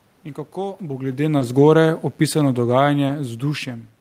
In kako bo glede na zgoraj opisano dogajanje z vzdušjem?